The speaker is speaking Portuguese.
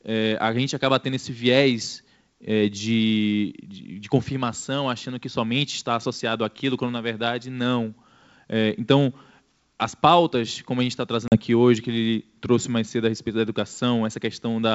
é a gente acaba tendo esse viés é, de, de, de, confirmação, achando que somente está associado àquilo, quando na verdade não. É, então, as pautas, como a gente está trazendo aqui hoje, que ele trouxe mais cedo a respeito da educação, essa questão